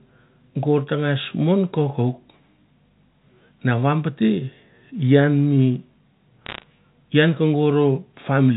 gor tangas mon kokouk na vambate ian mi ian ke goro family.